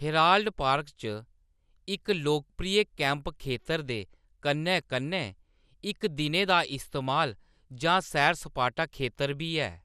Herald Park च इक लोकप्रिय कैंप खेतर दे कन्नै-कन्नै इक दिनै दा इस्तेमाल जां सैर-सपाटा खेतर बी ऐ।